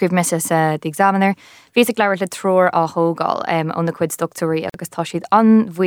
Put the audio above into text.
grib me uh, d'examiner. Bhíach leir le tror á thógáil um, ón na cuid doctorí agus tá siad anmhuioch